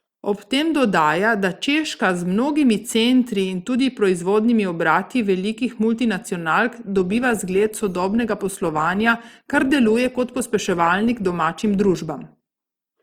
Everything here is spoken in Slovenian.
Ob tem dodaja, da Češka z mnogimi centri in tudi proizvodnimi obrati velikih multinacionalk dobiva zgled sodobnega poslovanja, kar deluje kot pospeševalnik domačim družbam.